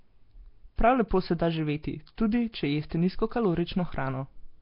Prav lepo se da živeti, tudi če jeste nizkokalorično hrano.